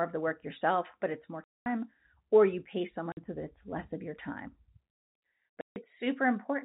of the work yourself, but it's more time, or you pay someone so that it's less of your time. But it's super important